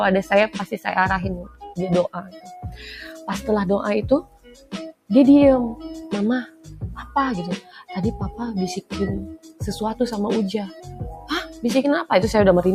ada saya pasti saya arahin dia doa itu pas setelah doa itu dia diem mama papa gitu tadi papa bisikin sesuatu sama Uja hah bisikin apa itu saya udah